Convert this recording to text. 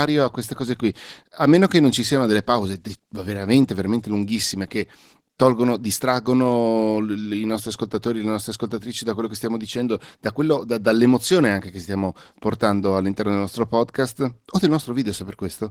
a queste cose qui, a meno che non ci siano delle pause de- veramente, veramente lunghissime che tolgono, distraggono l- i nostri ascoltatori, le nostre ascoltatrici da quello che stiamo dicendo, da quello, da- dall'emozione anche che stiamo portando all'interno del nostro podcast o del nostro video se per questo.